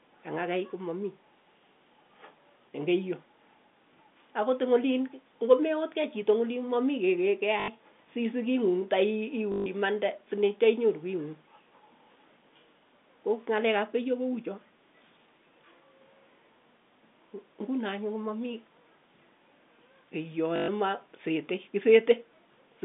ang' akai ko mamii eng' keiyo, akot eng' oliin ng'omeoot kei chito eng' olin komamii kei ke- ke keyai, sisiik kii ng'ung tai- i- iwe imande sineityo inyoru kii ng'ung, ko ng'alek ap keiyo ko uu choo, nguno anyun komamii keiyot nema seete, kisete,